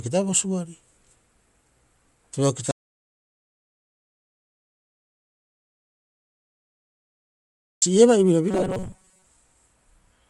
kitabaa bo suari. Ta bioga kita- Si'iebaa ii birabiraroo,